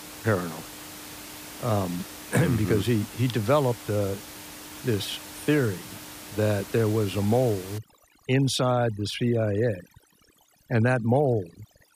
paranoid um, mm-hmm. because he, he developed uh, this theory that there was a mole inside the CIA, and that mole